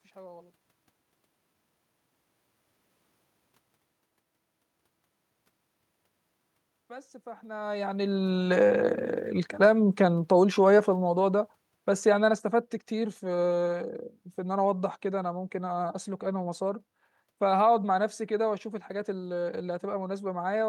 حاجه غلط بس فاحنا يعني ال... الكلام كان طويل شوية في الموضوع ده بس يعني انا استفدت كتير في في ان انا اوضح كده انا ممكن اسلك انا مسار فهقعد مع نفسي كده واشوف الحاجات ال- اللي هتبقى مناسبة معايا